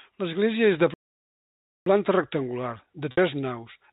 L'església és de planta rectangular, de tres naus,